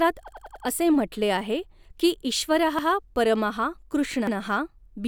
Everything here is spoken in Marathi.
असे म्हटले आहे कि ईश्वरहा परमहा कृष्णहा